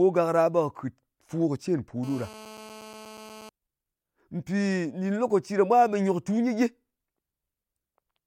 gàk ɗa, ɓe kɨ kɨt fu kɨ cen kɨ po ɗo ɗa. Mpì nɗin lokaci ɗa mwa ɓe nyòktu nyɨ gyi.